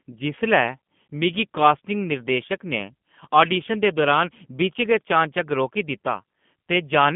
जिसलै मिगी कास्टिंग निर्देशक ने आडीशन दे दुरान बिच्च गै चानचक्क रोकी दित्ता ते जाने